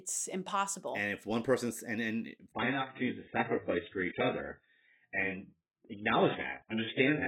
It's impossible. And if one person's and and find opportunities to sacrifice for each other, and acknowledge that, understand